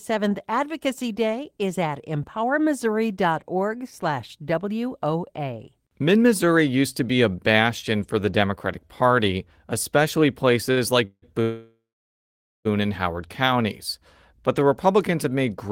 27th Advocacy Day is at empowermissouri.org/woa. Mid-Missouri used to be a bastion for the Democratic Party, especially places like Boone and Howard counties. But the Republicans have made